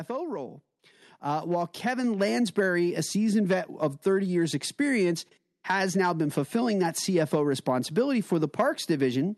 role. Uh, while Kevin Lansberry, a seasoned vet of 30 years' experience, has now been fulfilling that CFO responsibility for the Parks Division,